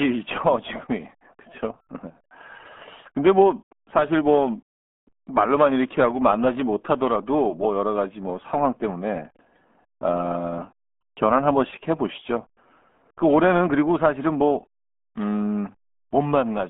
시기이죠, 지금이. 그쵸? 근데 뭐, 사실 뭐, 말로만 이렇게 하고 만나지 못하더라도 뭐 여러 가지 뭐 상황 때문에, 아, 전화를한 번씩 해보시죠. 그 올해는 그리고 사실은 뭐, 음, 못 만나잖아요.